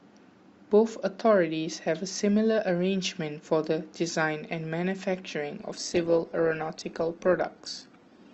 both authorities have a similar arrangement for the design and manufacturing of civil aeronautical products